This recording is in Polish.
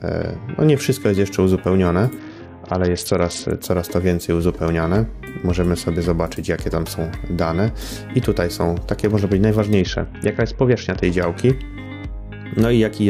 E, no nie wszystko jest jeszcze uzupełnione, ale jest coraz, coraz to więcej uzupełniane. Możemy sobie zobaczyć jakie tam są dane i tutaj są takie może być najważniejsze. Jaka jest powierzchnia tej działki? No i jaki